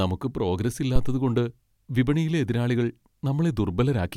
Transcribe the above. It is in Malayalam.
നമുക്ക് പ്രോഗ്രസ് ഇല്ലാത്തതുകൊണ്ട് വിപണിയിലെ എതിരാളികൾ നമ്മളെ ദുർബലരാക്കി.